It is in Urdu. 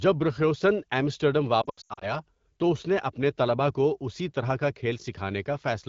جب بروخیوسن ایمسٹرڈیم واپس آیا تو اس نے اپنے طلبا کو اسی طرح کا کھیل سکھانے کا فیصلہ